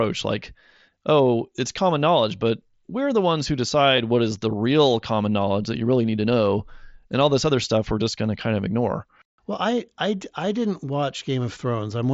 approach. Like, oh, it's common knowledge, but we're the ones who decide what is the real common knowledge that you really need to know. And all this other stuff we're just going to kind of ignore. Well, I, I, I didn't watch Game of Thrones. I'm one